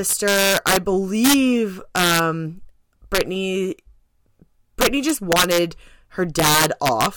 sister, I believe, um, Britney. Britney just wanted her dad off